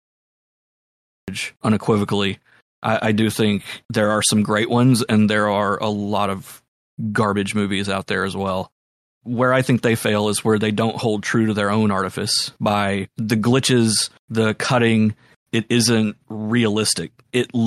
footage unequivocally. I, I do think there are some great ones, and there are a lot of garbage movies out there as well. Where I think they fail is where they don't hold true to their own artifice by the glitches, the cutting, it isn't realistic. It